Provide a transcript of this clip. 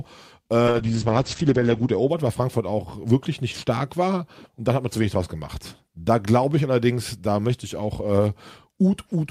Äh, dieses Mal hat sich viele Bälle gut erobert, weil Frankfurt auch wirklich nicht stark war. Und dann hat man zu wenig draus gemacht. Da glaube ich allerdings, da möchte ich auch äh, Ut, Ut,